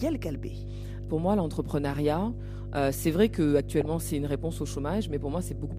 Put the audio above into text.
Yel Pour moi, l'entrepreneuriat, euh, c'est vrai qu'actuellement, c'est une réponse au chômage, mais pour moi, c'est beaucoup